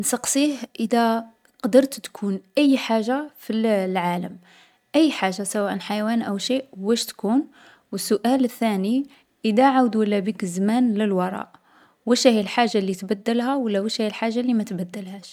نسقسيه اذا قدرت تكون أي حاجة في الـ العالم، أي حاجة سواء حيوان أو شيء واش تكون؟ و السؤال الثاني، إذا عاود ولا بيك الزمان للوراء، وشاهي الحاجة لي تبدلها و لا وشاهي الحاجة لي ما تبدلهاش؟